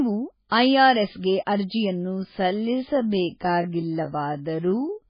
ನೀವು ಐ.ಆರ್.ಎಸ್.ಗೆ ಅರ್ಜಿಯನ್ನು ಸಲ್ಲಿಸಬೇಕಾಗಿಲ್ಲವಾದರೂ,